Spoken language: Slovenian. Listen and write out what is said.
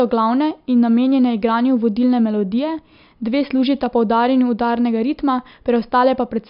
glavne in namenjene igranju vodilne melodije, dve služita poudarjanju udarnega ritma, preostale pa